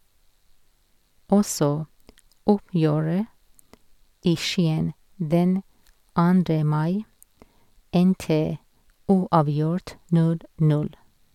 Også oppgjøret i Skien den 2. mai endte uavgjort, 0- 0.